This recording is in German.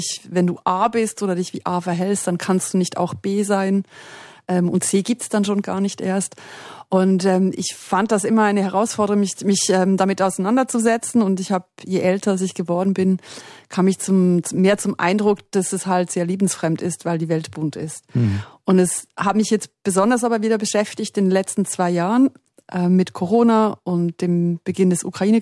dich, wenn du A bist oder dich wie A verhältst, dann kannst du nicht auch B sein. Ähm, und C gibt es dann schon gar nicht erst. Und ähm, ich fand das immer eine Herausforderung, mich, mich ähm, damit auseinanderzusetzen. Und ich habe, je älter ich geworden bin, kam ich zum, mehr zum Eindruck, dass es halt sehr lebensfremd ist, weil die Welt bunt ist. Mhm. Und es hat mich jetzt besonders aber wieder beschäftigt in den letzten zwei Jahren äh, mit Corona und dem Beginn des Ukraine-Kriegs,